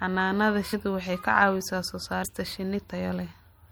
Xannaanada shinnidu waxay ka caawisaa soo saarista shinni tayo leh.